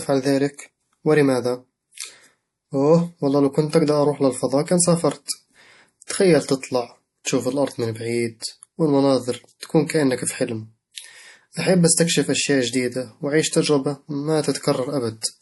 تفعل ذلك؟ ولماذا؟ أوه والله لو أقدر أروح للفضاء كان سافرت تخيل تطلع وتشوف الأرض من بعيد، والمناظر تكون كأنك في حلم أحب أستكشف أشياء جديدة وأعيش تجربة ما تتكرر أبد